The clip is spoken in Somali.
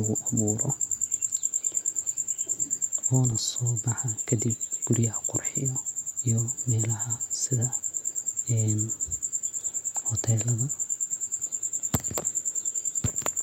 laguaburo, ona sobaha kadib guriyaha qurxiyo iyo melaha ofisyada, een hotel.